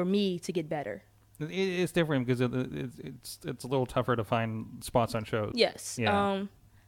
me to get better. It's different because it's, it's it's a little tougher to find spots on shows, Yes. Yeah. Um,